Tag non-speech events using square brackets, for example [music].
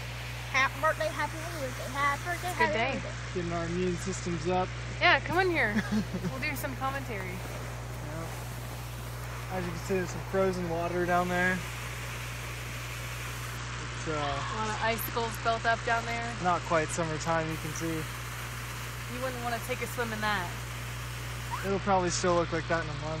Happy birthday, happy birthday, happy birthday, happy Good day. Getting our immune systems up. Yeah, come in here. [laughs] we'll do some commentary. Yeah. As you can see, there's some frozen water down there. It's uh, a lot of icicles built up down there. Not quite summertime, you can see. You wouldn't want to take a swim in that. It'll probably still look like that in a month.